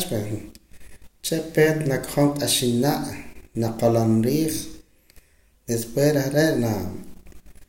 uche' peet na kojoom k'axina' na qoloom riij después reh re' na